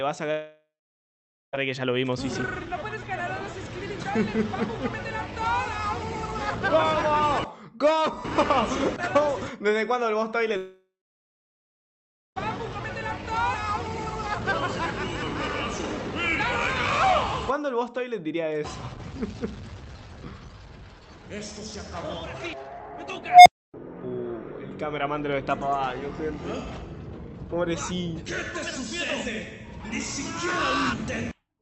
va a sacar Arre que ya lo vimos, sí, sí. ¡No puedes ganar a los Skibidi ¡Vamos, cométela toda! ¡Vamos! ¿Cómo? ¿Cómo? ¿Desde cuándo el boss Toilet ¿Cuándo el boss Toilet diría eso? Esto se acabó. ¡Me toca! Uh, el cameraman de los yo gente. Pobrecito. ¿Qué te Ni siquiera